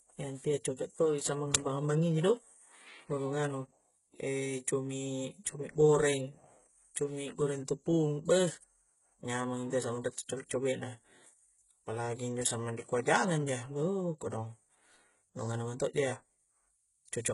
iya intu' cocok to'i samang hambang-hambangi'a ji do' lolong anu' e' cumi', cumi' goreng cumi' goreng intu' tepung beh nyamang injo' sama re' cobe-cobe na palagi injo sama di kua' jangang' ja weh kodong nu nganu' minto' ja ya coco'